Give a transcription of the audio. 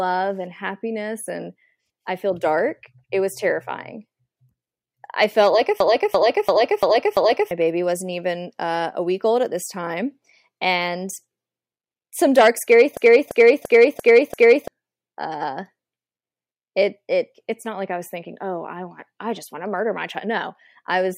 love and happiness and I feel dark, it was terrifying. I felt like a my baby wasn't even uh, a week old at this time. And some dark, scary thoughts Uh, it it it's not like I was thinking, oh, I want, I just want to murder my child. No, I was